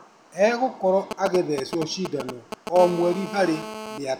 Egũkorwo agĩthecwo cindano o mweri harĩ mĩaka